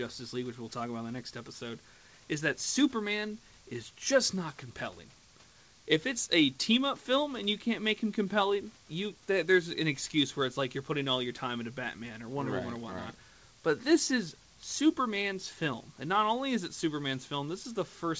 Justice League, which we'll talk about in the next episode, is that Superman is just not compelling. If it's a team up film and you can't make him compelling, you th- there's an excuse where it's like you're putting all your time into Batman or Wonder Woman or whatnot. Right. But this is Superman's film, and not only is it Superman's film, this is the first